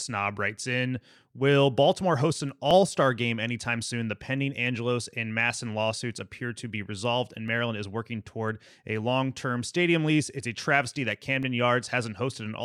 snob writes in Will Baltimore host an all star game anytime soon? The pending Angelos and MASN lawsuits appear to be resolved, and Maryland is working toward a long term stadium lease. It's a travesty that Camden Yards hasn't hosted an all